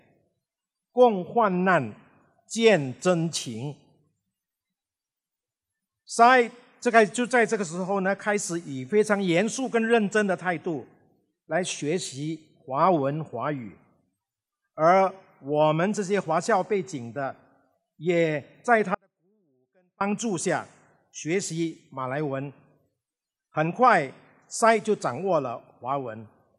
共患难，见真情。在这个就在这个时候呢，开始以非常严肃跟认真的态度来学习华文华语，而我们这些华校背景的，也在他帮助下。学习马来文，很快塞就掌握了华文，